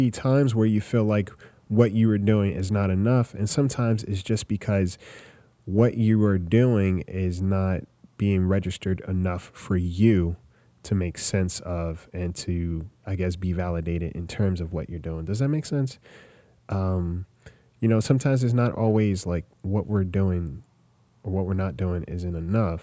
be times where you feel like what you are doing is not enough and sometimes it's just because what you are doing is not being registered enough for you to make sense of and to i guess be validated in terms of what you're doing does that make sense um, you know sometimes it's not always like what we're doing or what we're not doing isn't enough